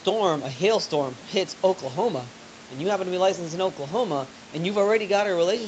storm, a hailstorm hits Oklahoma, and you happen to be licensed in Oklahoma and you've already got a relationship